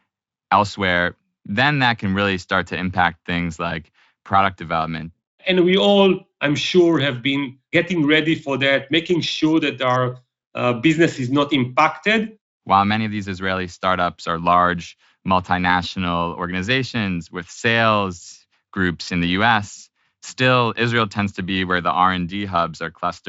elsewhere, then that can really start to impact things like product development. And we all, I'm sure, have been getting ready for that, making sure that our uh, business is not impacted. While many of these Israeli startups are large multinational organizations with sales groups in the US, still Israel tends to be where the R&D hubs are clustered